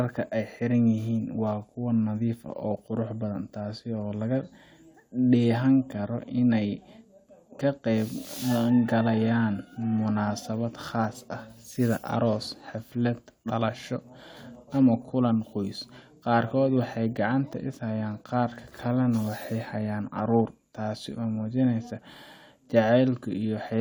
darka ay xiranyihin kuwa nadifa oo quruxbadan taasi oo ah laga dahanikaro inay ka qab qadankarayan muna sawad qasa ah sidee aros xaflad dalasho ama kulan qos qarkod waxay gacanta ay ku hastan kuwa kale nah waxay hayan carur taas oo mujinaysoh jacelka iyo